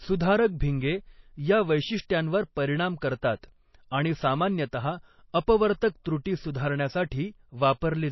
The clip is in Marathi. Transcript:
सुधारक भिंगे या वैशिष्ट्यांवर परिणाम करतात आणि सामान्यतः अपवर्तक त्रुटी सुधारण्यासाठी वापरली